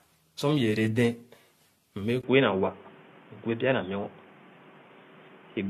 sor m̃ yẽẽrè dɛn, mbẽẽ kue na wa m̃ kue pya na muogɔ,